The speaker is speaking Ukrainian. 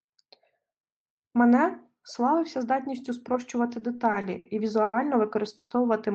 Мане славився здатністю спрощувати деталі і вільно використовувати